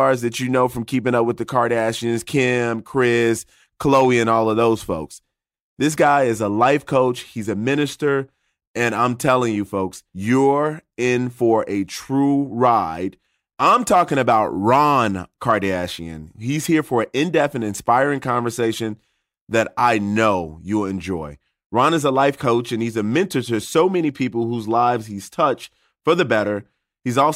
stars that you know from keeping up with the Kardashians, Kim, Kris, Khloe, and all of those folks. This guy is a life coach, he's a minister, and I'm telling you, folks, you're in for a true ride. I'm talking about Ron Kardashian. He's here for an in depth and inspiring conversation that I know you'll enjoy. Ron is a life coach and he's a mentor to so many people whose lives he's touched for the better He's also